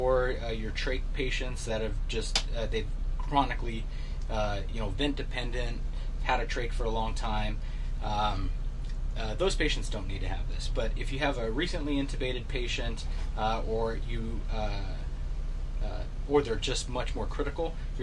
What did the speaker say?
for uh, your trach patients that have just, uh, they've chronically, uh, you know, vent dependent, had a trach for a long time. Um, uh, those patients don't need to have this. But if you have a recently intubated patient uh, or you uh, uh, or they're just much more critical, you're